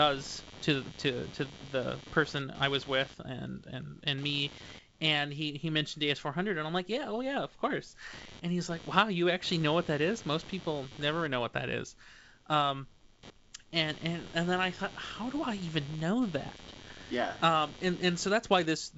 does to to to the person I was with and and and me and he he mentioned AS400 and I'm like, "Yeah, oh yeah, of course." And he's like, "Wow, you actually know what that is? Most people never know what that is." Um and and and then I thought, "How do I even know that?" Yeah. Um and and so that's why this